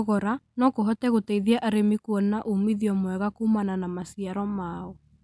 thogora no kũhote gũteithia arĩmi kuona umithio mwega kũmana na maciaro mao.